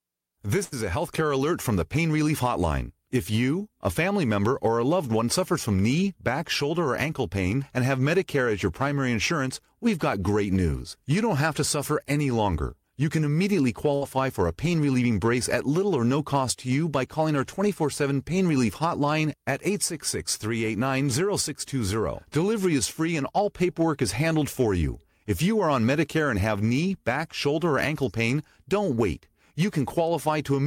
This is a healthcare alert from the Pain Relief Hotline. If you, a family member, or a loved one suffers from knee, back, shoulder, or ankle pain and have Medicare as your primary insurance, we've got great news. You don't have to suffer any longer. You can immediately qualify for a pain relieving brace at little or no cost to you by calling our 24 7 pain relief hotline at 866 389 0620. Delivery is free and all paperwork is handled for you. If you are on Medicare and have knee, back, shoulder, or ankle pain, don't wait you can qualify to